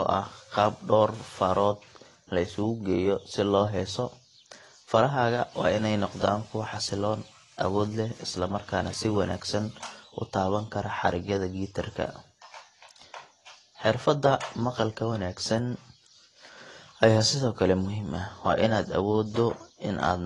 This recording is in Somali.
oo ah qaab dhawr farood la isugu geeyo si loo heeso. Farahaaga waa in ay noqdaan kuwo xasilloon, awood leh, isla markaana si wanaagsan u taaban kara xarigyada gitaar-ka. Xirfadda maqalka wanaagsan ayaa sidoo kale muhiim ah waa in aad awoodo in aad